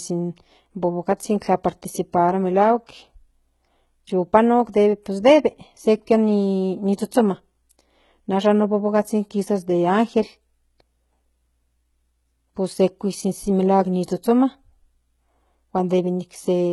popokazhin tla participarua melahuak yu panok debe pues debe se ikpia no zhozhoma ashan no popokzhin kisas den agel pues se kinkuis melahuak ni tsotsoman huan deb e nijki